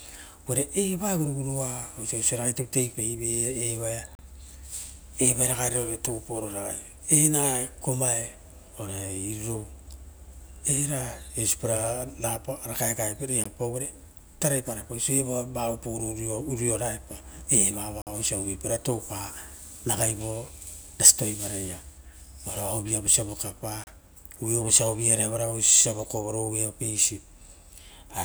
ragai tavitavi paive evoia, eva ova e e eva gaegae ava uvare tarai paraepa aisie eva gaegae oro uronae vaoiso osia uvuipai ra toupa ragaivo rasito ivaraia varao viapauso vokapa, viapaso uvu iare avara oisiosa vokovovo,